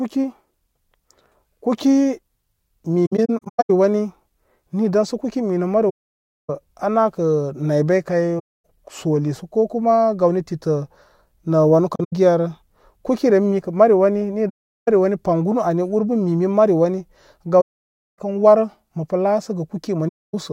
kuki kuki mimin mari wani ni daysə kuki minə mari ana naybay kay soli ko kuma gawni titə nə wanu kanə giyarə kuki rem mikə mari wani mari wani paŋgunu aniurbəmi min mari wani gawni kən warə, məkə lasəgə kuki mani dəwsə